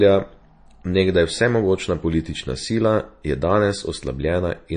nekdaj vsemogočna politična sila, je danes oslabljena